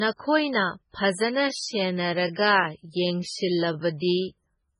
ꯅꯈꯣꯏꯅ ꯐꯖꯅ ꯁꯦꯟꯅꯔꯒ ꯌꯦꯡꯁꯤꯜꯂꯕꯗꯤ